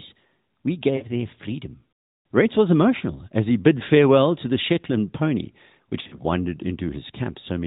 we gave their freedom. Reitz was emotional as he bid farewell to the Shetland pony, which had wandered into his camp so